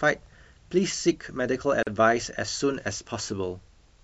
please seek medical advice as soon as possible